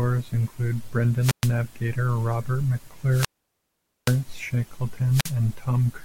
include Brendan Navigator, Robert McClure, Ernest Shackleton and Tom